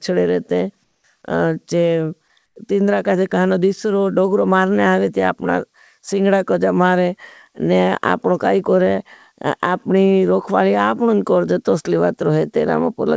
बिछड़े ऐते। डोगरो मारने आवे ते आपड़ा सिंगड़ा को जो मारे ने अपड़ो कये को रे। आवे ते दीसरो मारने आवे छे को जे मारे अपने कायी जो आवे आपने तोसली वाटलो